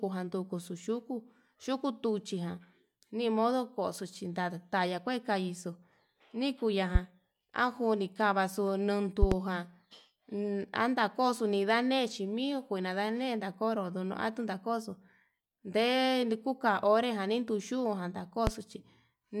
nanduku xhuku xhukuu nduchi jan nimodo koxo'o kuancha tentaya kue kaixuu, nikuya ajo nikayaxo nondujan ata koxo ninda'a nexhi mio nijuina ndane'e konro nuu antenan koxo nde kuka onre jan janituchujan ndakoxo chí